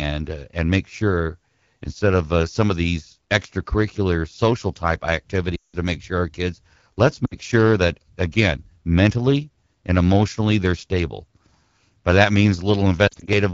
and uh, and make sure instead of uh, some of these extracurricular social type activities to make sure our kids let's make sure that again mentally and emotionally they're stable. But that means a little investigative